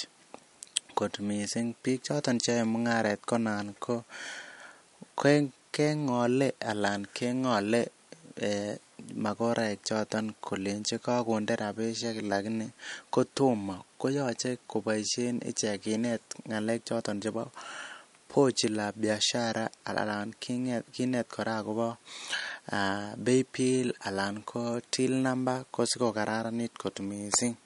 kot missing'. Bichoton yoe mung'aret ko anan ko keng'ole ala keng'ole magoraek kolenji kokonde rabisiek lakini kotomo koyoche koboisie ichek kinet ng'alek choton chebo pochi la biashara alan king'et kinet kora agobo paybill anan ko till number sikokararanit kot missing'.